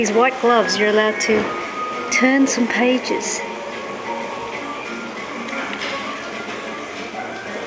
these white gloves, you're allowed to turn some pages.